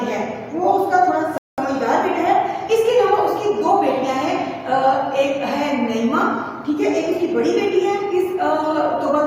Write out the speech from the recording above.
है वो उसका थोड़ा समझदार बेटा है इसके अलावा उसकी दो बेटियां हैं एक है नईमा ठीक है एक उसकी बड़ी बेटी है इस तोबा